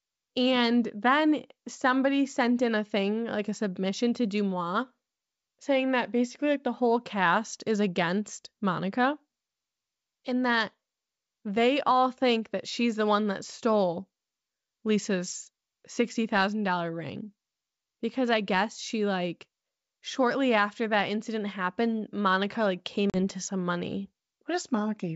And then somebody sent in a thing, like a submission to DeuxMoi, saying that basically like the whole cast is against Monica and that they all think that she's the one that stole Lisa's $60,000 ring. Because I guess she like shortly after that incident happened, Monica like came into some money. What does Monica